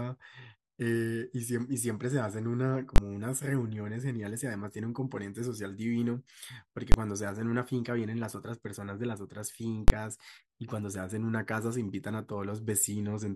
eh, y, siem- y siempre se hacen una, como unas reuniones geniales y además tiene un componente social divino, porque cuando se hace en una finca vienen las otras personas de las otras fincas y cuando se hace en una casa se invitan a todos los vecinos,